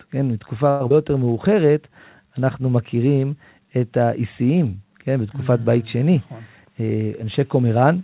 כן? מתקופה הרבה יותר מאוחרת, אנחנו מכירים את האיסיים, כן? בתקופת אה, בית שני. נכון. אה, אנשי קומראן,